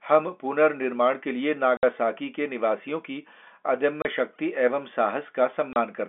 हम पुनर्निर्माण के लिए नागासाकी के निवासियों की अदम्य शक्ति एवं साहस का सम्मान